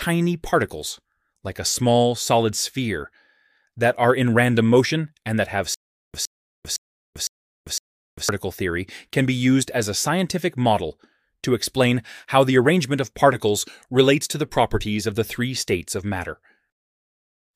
tiny particles, like a small solid sphere, that are in random motion and that have particle theory can be used as a scientific model to explain how the arrangement of particles relates to the properties of the three states of matter.